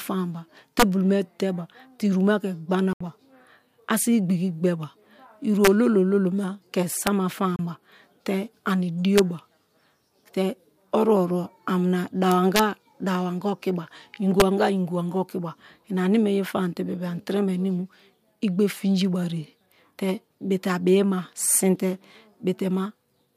Fema ba table me de ba te iru ma ke gbanaba a sibi igbiki gbeba iru olo-olo ma ke sama femabate ani diye ba te oruwo ruwo-nwo dabo anga okiba ingibo anga ingibo anga okiba aneme ye famate-e ani frema ane i mu igbe finjin bariye te bite a bii sinte bite ma